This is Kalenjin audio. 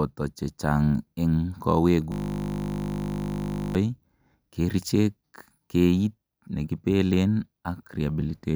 chechang en kowekguk kerichek, kiit nekipelen ak rehabilitation